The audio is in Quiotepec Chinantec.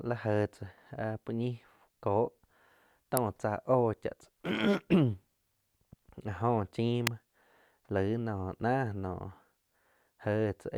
li jéh tzáh áh puo ñih kóh tóh tzáh óhh cha tzáh áh joh chiim muoh laig noh nah jé tzáh